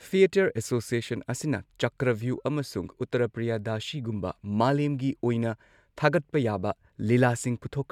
Theatre association ꯑꯁꯤꯅ ꯆꯀ꯭ꯔꯚ꯭ꯌꯨꯍ ꯑꯃꯁꯨꯡ ꯎꯠꯇꯔꯄ꯭ꯔꯤꯌꯗꯁꯤꯒꯨꯝꯕ ꯃꯥꯂꯦꯝꯒꯤ ꯑꯣꯏꯅ ꯊꯥꯒꯠꯄ ꯌꯥꯕ ꯂꯤꯂꯥꯁꯤꯡ ꯄꯨꯊꯣꯛꯈ꯭ꯔꯦ꯫